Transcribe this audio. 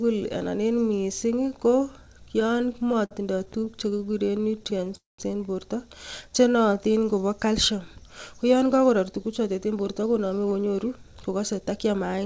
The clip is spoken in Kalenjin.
tugul, anan en missing anan koyon motinye tuguuk che kikuuren nutrients en bortoo chenootin koboo, calcium. Koyoon kakoroor tuguchotet en bortoo konome konyoru kokose kotakiam mainik